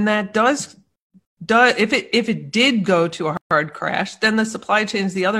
that does does if it if it did go to a hard crash, then the supply chains, the other